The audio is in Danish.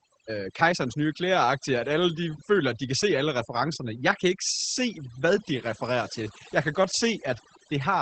øh, kejserens nye klæder at alle de føler, at de kan se alle referencerne. Jeg kan ikke se, hvad de refererer til. Jeg kan godt se, at det har